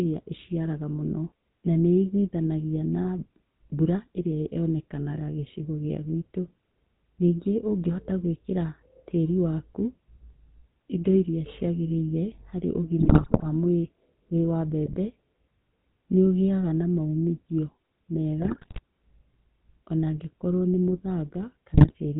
nĩirĩa ĩciaraga mũno na nĩiguithanagia na mbura ĩrĩa yonekanaga gĩcigo gĩa gwitũ nĩngĩ ũngĩhota gwĩkĩra tĩrĩ waku indo iria ciagĩrĩire harĩ ũgima wa mwĩrĩ wa mbembe nĩ ũgĩaga na maumithio mega onangĩkorwo nĩ mũthanga ona kana tĩrĩ